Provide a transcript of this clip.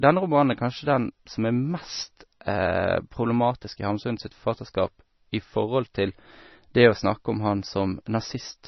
denne romanen er kanskje den som er mest problematisk i Hamsun sitt forfatterskap i forhold til det å snakke om han som nazist.